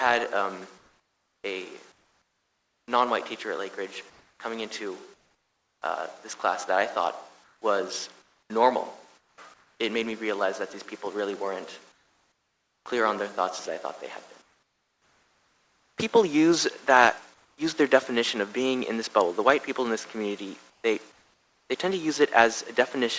had um, a non white teacher at Lakeridge coming into uh, this class that I thought was normal, it made me realize that these people really weren't clear on their thoughts as I thought they had been. People use that use their definition of being in this bubble. The white people in this community, they they tend to use it as a definition